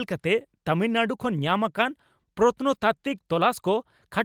ᱠᱟᱛᱮ ᱛᱟᱹᱢᱤᱞᱱᱟᱰᱩ ᱠᱷᱚᱱ ᱧᱟᱢ ᱟᱠᱟᱱ ᱯᱨᱚᱛᱱᱚᱛᱟᱛᱛᱤᱠ ᱛᱚᱞᱟᱥ ᱠᱚ ᱠᱷᱟᱴᱚ